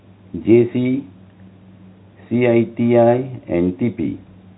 J C C I T I and T P